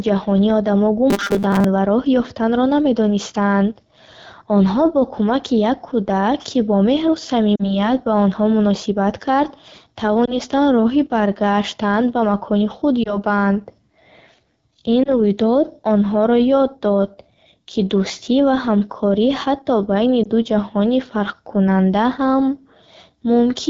ҷаҳони одамон гум шуданд ва роҳ ёфтанро намедонистанд. Онҳо бо кӯмаки як кӯдак, ки бо меҳру самимият бо онҳо муносибат кард, тавонистанд роҳи баргаштан ба макони худ ёбед. Ин рӯйдод онҳоро ёд дод, ки дӯстӣ ва ҳамкорӣ ҳатто байни ду ҷаҳони фарқкунанда ҳам мумкин